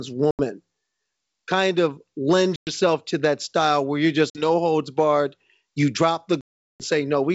woman, kind of lend yourself to that style where you're just no holds barred, you drop the say, No, we're